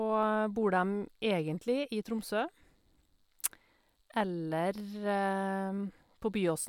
bor dem egentlig i Tromsø, eller på Byåsen.